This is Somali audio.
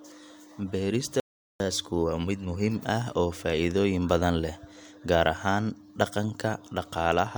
Beerista basbaasku waa mid muhiim ah oo faa'iidooyin badan leh, gaar ahaan dhaqanka dhaqaalaha,